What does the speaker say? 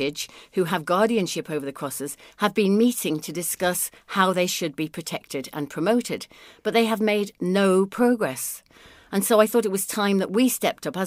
who have guardianship over the crosses, have been meeting to discuss how they should be protected and promoted, but they have made no progress. And so I thought it was time that we stepped up as